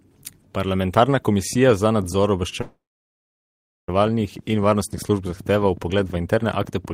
Parlamentarna komisija za nadzor obveščevalnih in varnostnih služb zahteva vpogled v interne akte policije, ki se nanašajo